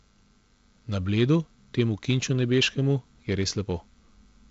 Na Bledu, temu kinču nebeškemu, je res lepo!